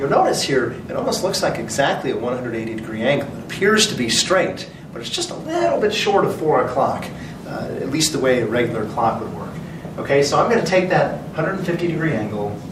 you'll notice here, it almost looks like exactly a 180 degree angle. It appears to be straight, but it's just a little bit short of 4 o'clock, uh, at least the way a regular clock would work. Okay, so I'm going to take that 150 degree angle,